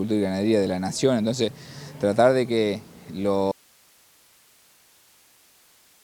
y Ganadería de la Nación. Entonces, tratar de que los, veterinarios,